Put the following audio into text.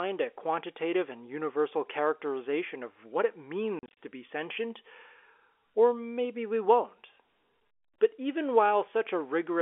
find a quantitative and universal characterization of what it means to be sentient, or maybe we won't. But even while such a rigorous